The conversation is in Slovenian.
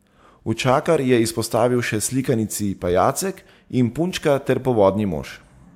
Učakar je izpostavil še slikanici Pajacek in punčka ter Povodni mož.